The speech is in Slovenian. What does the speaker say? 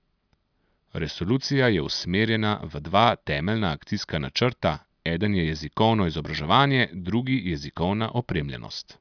Resolucija je usmerjena v dva temeljna akcijska načrta, eden je jezikovno izobraževanje, drugi jezikovna opremljenost.